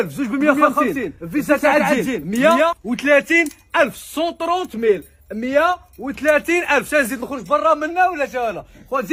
زوج ب 150 فيسا تاع الجين 130000 130000 130000 شنو نزيد نخرج برا منا ولا شوالا خويا